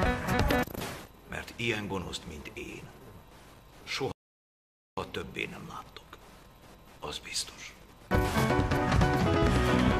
nézzetek. Mert ilyen gonoszt, mint én, soha többé nem láttok. Az biztos.